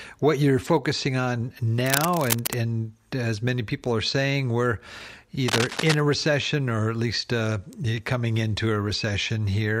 what you're focusing on now, and and as many people are saying, we're, either in a recession or at least uh, coming into a recession here.